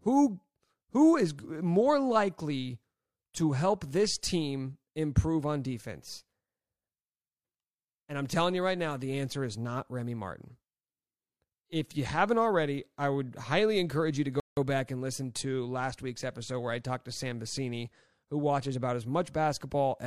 who who is more likely to help this team improve on defense? And I'm telling you right now, the answer is not Remy Martin if you haven't already, I would highly encourage you to go back and listen to last week's episode where I talked to Sam Vecenie, who watches about as much basketball